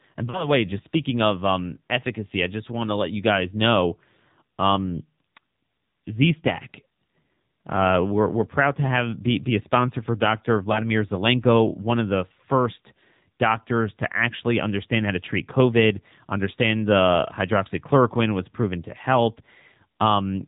And way, just speaking of um, efficacy, I just want to let you guys know um, ZStack. Uh, we're, we're proud to have be, be a sponsor for Dr. Vladimir Zelenko, one of the first doctors to actually understand how to treat COVID, understand the hydroxychloroquine was proven to help. Um,